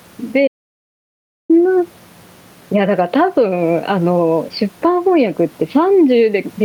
で、んな、いや、だから多分、あの、出版翻訳って30でデ